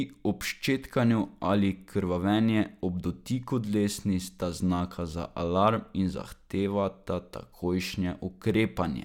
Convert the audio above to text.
ob ščetkanju ali krvavenje ob dotiku dlesni sta znaka za alarm in zahtevata takojšnje ukrepanje.